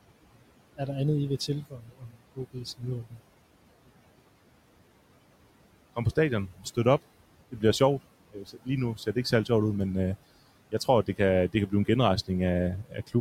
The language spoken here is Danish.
Er der andet, I vil tilføje om OB's nedrykning? Kom på stadion, støt op, det bliver sjovt. Øh, lige nu ser det ikke særlig sjovt ud, men øh, jeg tror, det kan, det kan blive en genrejsning af, af klubben